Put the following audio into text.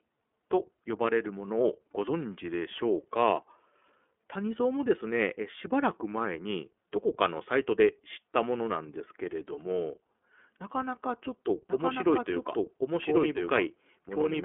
と呼ばれるものをご存知でしょうか谷蔵もですね、しばらく前にどこかのサイトで知ったものなんですけれども、なかなかちょっと面白いというか、興味深いものに